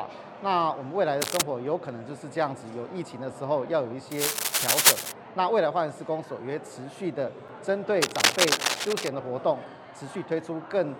那我们未来的生活有可能就是这样子，有疫情的时候要有一些调整。那未来花园施工所也会持续的针对长辈休闲的活动，持续推出更